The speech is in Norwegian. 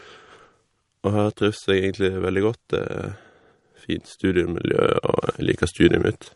Og her trives jeg egentlig veldig godt, det er fint studiemiljø, og jeg liker studiet mitt.